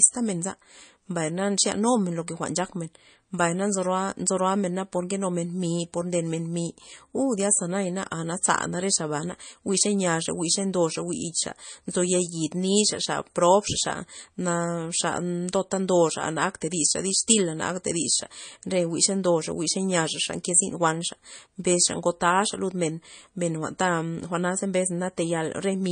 tadistamen menza, mbayna nxyanumen lo jwa'n nchakmen mbay nzo roamen- roamen por nkenumen mi' por ndenmen mi' uu azy nayana ana zana re xabana wiz xe nyaxa jwi'xa xe ndoxa jwi'xa nzo ya yid nixa xa probxa xa na xa ndota ana akta tedisxa dixtyla na akta todisxa re xe ndoxa jwi'xa yiaxa xa nke zyn wanxa mbesxa ngotaxa lud men men jwa'nta jwa'na ze mbesna taya re